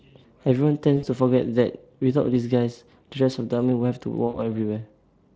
everyone tends to forget that without these guys the rest of the army would have to walk everywhere